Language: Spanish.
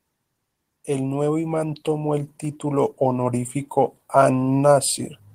El nuevo imán tomó el título honorífico an-Nasir